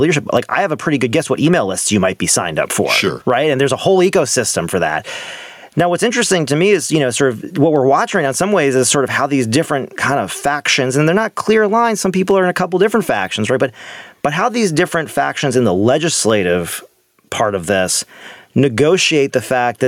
leadership, like I have a pretty good guess what email lists you might be signed up for. Sure. Right. And there's a whole ecosystem for that. Now, what's interesting to me is, you know, sort of what we're watching right now in some ways is sort of how these different kind of factions, and they're not clear lines. Some people are in a couple different factions, right? But but how these different factions in the legislative part of this negotiate the fact that